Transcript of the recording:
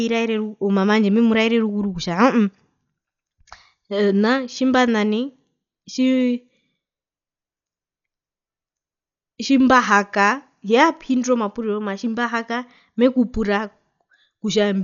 raere ruku mama wandje mbemuraere rukuru ktja aa haa ona tji tji tjimbahaka tjiyahindirwa omapuriro mara tjimbahaka mekupura kutja